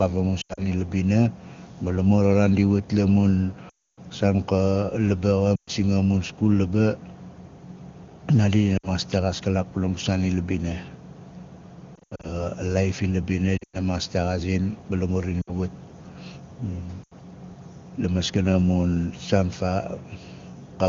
a mun saan ila bina ka maas texaas kalaak pana mun saan ila bina a laaif ila bina dina maas texaazing ma lamur dina wat la maskana mun saan faa ka